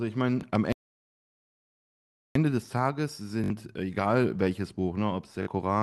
ich meine, am Ende des Tages sind, äh, egal welches Buch, ne, ob es der Koran